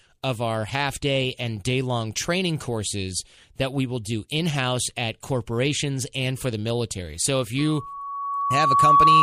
of our half day and day long training courses that we will do in house at corporations and for the military. So if you have a company